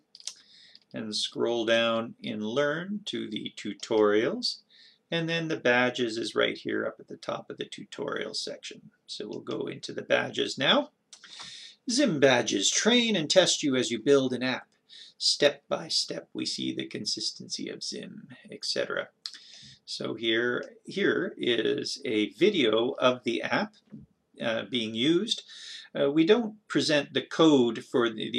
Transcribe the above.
and scroll down in Learn to the Tutorials. And then the badges is right here up at the top of the tutorial section. So we'll go into the badges now. Zim badges train and test you as you build an app. Step by step we see the consistency of Zim, etc. So here, here is a video of the app uh, being used. Uh, we don't present the code for the, the,